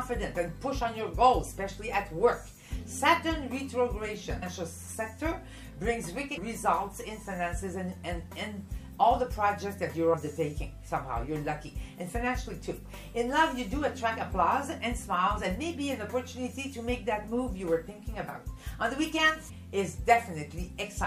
confident, and push on your goals, especially at work. Saturn retrogression financial sector brings recognition results in finances and, and, and all the projects that you're undertaking somehow. You're lucky. And financially too. In love, you do attract applause and smiles and maybe an opportunity to make that move you were thinking about. On the weekend, is definitely